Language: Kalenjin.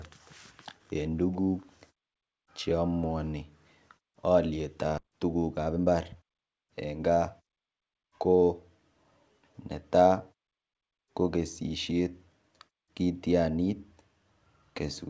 eng tukuk cheamuoni oliet ap tukuk ap mbar eng gaa kone tai ko kesishet kitianit keswek